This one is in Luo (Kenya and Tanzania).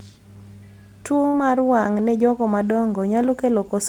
Tuo mar wang' ne jogo madongo nyalo kelo koso